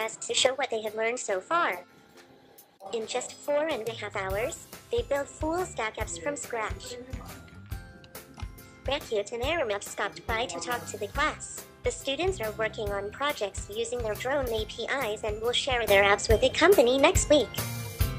test to show what they have learned so far. In just four and a half hours, they built full stack apps from scratch. Rakuten AirMap stopped by to talk to the class. The students are working on projects using their drone APIs and will share their apps with the company next week.